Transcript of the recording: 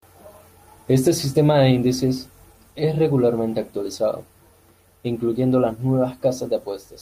Este sistema de índices es regularmente actualizado, incluyendo las nuevas casas de apuestas.